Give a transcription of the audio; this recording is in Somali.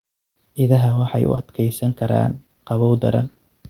Idaha waxay u adkeysan karaan qabow daran.